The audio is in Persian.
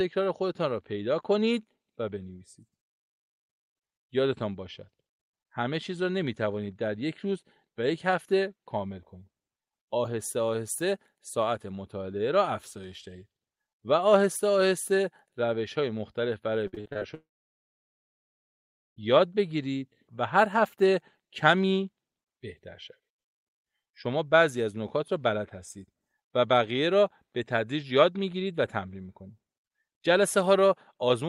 پرتکرار خودتان را پیدا کنید و بنویسید. یادتان باشد همه چیز را نمی توانید در یک روز و یک هفته کامل کنید. آهسته آهسته ساعت مطالعه را افزایش دهید و آهسته آهسته روش های مختلف برای بهتر شدن یاد بگیرید و هر هفته کمی بهتر شوید. شما بعضی از نکات را بلد هستید و بقیه را به تدریج یاد گیرید و تمرین کنید. جلسه ها را آزمون